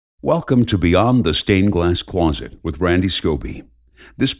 Welcome to Beyond the Stained Glass Closet with Randy Scobey. This